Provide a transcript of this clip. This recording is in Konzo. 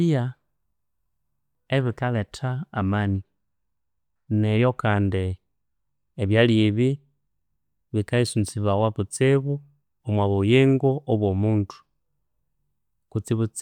ebikaletha amani neryo kandi ebyalhya ebi bikaisunzibawa kutsibu omwa buyingo obwa mundu. Kutsibutsibu